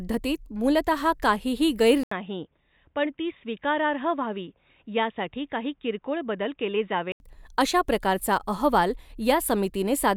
मूलतः काहीही गैर नाही, पण ती स्वीकारार्ह व्हावी यासाठी काही किरकोळ बदल केले जावेत, अशा प्रकारचा अहवाल या समितीने